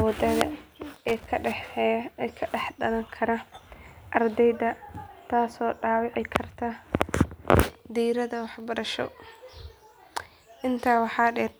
moodada ee ka dhex dhalan kara ardayda taasoo dhaawici karta diiradda waxbarasho. Intaa waxaa dheer